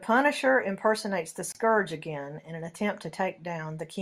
Punisher impersonates the Scourge again in an attempt to take down the